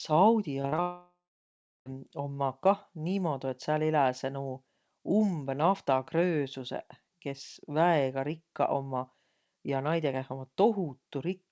Saudi-Araabiah ommaq ka niimuudu, et sääl eläseq nuuq umbõ naftakröösusõq, kes väega rikkaq ommaq. Ja naidõ käeh ommaq tohutuq